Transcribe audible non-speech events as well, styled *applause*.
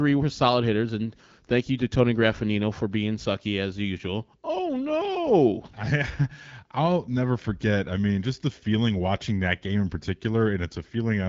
three were solid hitters, and Thank you to Tony Graffanino for being sucky as usual. Oh no! I, *laughs* will never forget. I mean, just the feeling watching that game in particular, and it's a feeling I